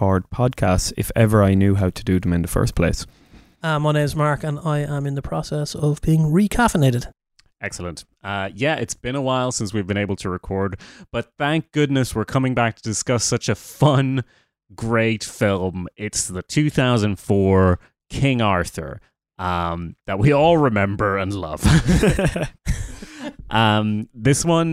record podcasts if ever I knew how to do them in the first place. Uh, my name is Mark, and I am in the process of being recaffeinated. Excellent. Uh, yeah, it's been a while since we've been able to record, but thank goodness we're coming back to discuss such a fun great film. It's the 2004 King Arthur um, that we all remember and love. um, this one,